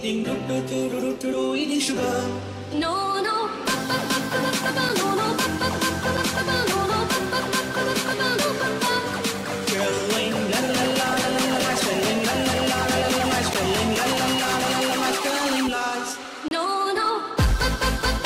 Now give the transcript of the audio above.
eating do do do do do do eating sugar.